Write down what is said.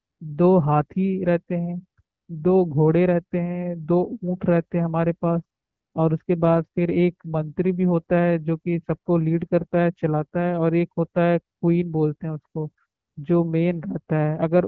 दो हाथी रहते हैं दो घोड़े रहते हैं दो ऊंट रहते हैं हमारे पास और उसके बाद फिर एक मंत्री भी होता है जो कि सबको लीड करता है चलाता है और एक होता है क्वीन बोलते हैं उसको जो मेन रहता है अगर